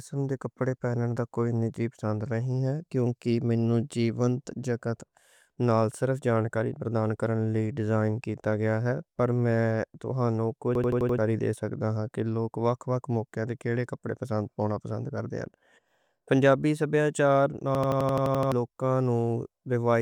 سٹائل نوں ترجیح نہیں دیندا۔ کیونکہ میں توہانوں عمومی جانکاری دین لئی حاضر ہاں، اس لئی میں صرف ایہہ دساں گا کہ لوک وکھ وکھ موقعیاں تے وکھرے کپڑے پہن دے ہن۔ پنجابی سبھیاچار روایتی